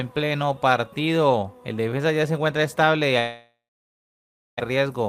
en pleno partido. El defensa ya se encuentra estable y riesgo.